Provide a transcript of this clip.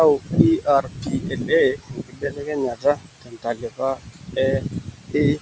DRPLA enkibelekenyata tentalipa eATN1